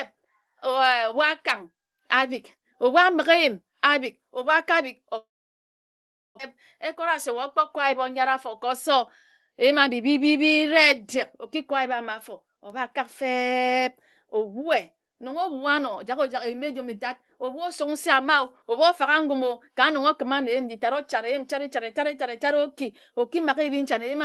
eh ebu akang abik ebu ambi gi eyim abik ebu akabik ekora se wae okpor kor ayip onyard afor kor osor eyim abi bi bi bi eredek okikor ayip ama afor obakak feb obue nong obua anor ojak oja oyime ejum etad ebu osuk nse ama ō ebu ofak a ngum ō ka nong okim anor eyim nji tad ochard eyim chari chari chari chari chari oki okimage ebi nchane eyima